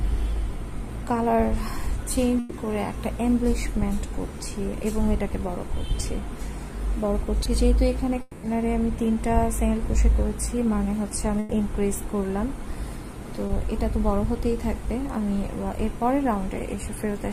colour change করে একটা embellishment করছি এবং এটাকে বড় করছি বড় করছি যেহেতু এখানে কর্নারে আমি তিনটা সেল কষে করেছি মানে হচ্ছে আমি ইনক্রিজ করলাম তো এটা তো বড় হতেই থাকবে আমি এর পরের রাউন্ডে এসে ফেরত